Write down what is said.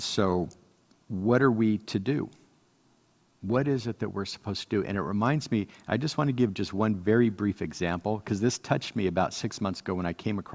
so, what are we to do? What is it that we're supposed to do? And it reminds me, I just want to give just one very brief example because this touched me about six months ago when I came